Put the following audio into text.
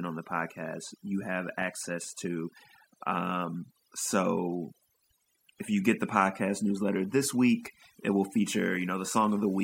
on the podcast you have access to. Um, so if you get the podcast newsletter this week, it will feature, you know, the song of the